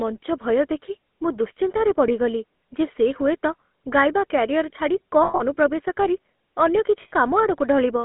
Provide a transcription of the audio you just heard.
ମଞ୍ଚ ଭୟ ଦେଖି ମୁଁ ଦୁଶ୍ଚିନ୍ତାରେ ପଡ଼ିଗଲି ଯେ ସେ ହୁଏତ ଗାଇବା କ୍ୟାରିଅର ଛାଡ଼ି କମ୍ ଅନୁପ୍ରବେଶକାରୀ ଅନ୍ୟ କିଛି କାମ ଆଡ଼କୁ ଢଳିବ ।